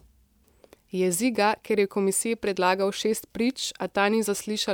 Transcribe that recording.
Jezi ga, ker je komisiji predlagal šest prič, a ta ni zaslišala